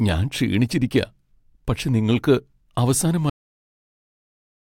ഞാൻ ക്ഷീണിച്ചിരിക്കാ. പക്ഷെ നിങ്ങൾക്ക് അവസാനമായി